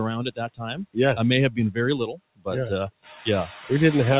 around at that time. Yeah. I may have been very little, but yeah. Uh, yeah. We didn't have